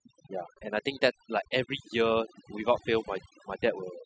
ya and I think that like every year without fail my my dad will